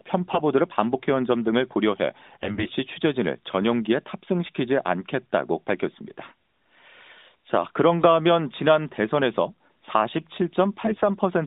편파 보도를 반복해온 점 등을 고려해 MBC 취재진을 전용기에 탑승시키지 않겠다고 밝혔습니다. 자, 그런가 하면 지난 대선에서 47.83%의